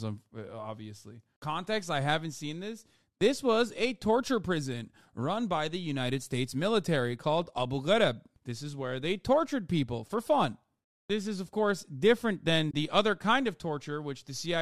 Uh, obviously, context. I haven't seen this. This was a torture prison run by the United States military called Abu Ghraib. This is where they tortured people for fun. This is, of course, different than the other kind of torture, which the CIA